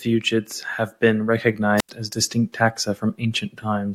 Solifugids have been recognised as distinct taxa from ancient times.